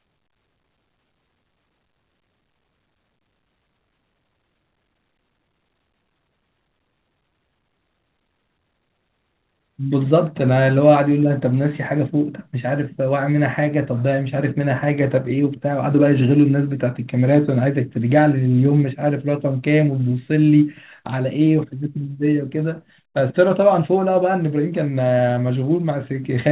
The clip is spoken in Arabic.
بالظبط انا اللي هو قاعد يقول لي انت ناسي حاجه فوق طب مش عارف واقع منها حاجه طب ده مش عارف منها حاجه طب ايه وبتاع وقعدوا بقى يشغلوا الناس بتاعت الكاميرات وانا عايزك ترجع لي لليوم مش عارف رقم كام وتبص لي على ايه وحاجات من دي وكده بس طلع طبعا فوق لقى بقى ان ابراهيم كان آه، مشغول مع السك... خالد